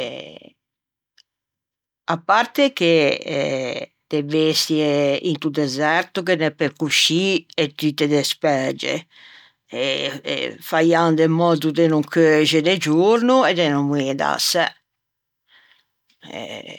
eh a parte che de bestie into deserto ghe n'é pe coscì e tutte despæge, faian de mòddo de no cheuxe de giorno e de no moî da-a sæ,